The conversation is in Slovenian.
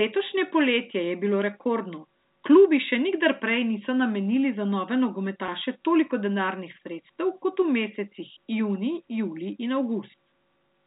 Letošnje poletje je bilo rekordno, klubi še nikdar prej niso namenili za nove nogometaše toliko denarnih sredstev kot v mesecih junij, julij in avgust.